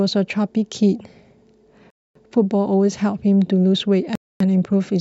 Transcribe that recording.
was a chubby kid football always helped him to lose weight and improve his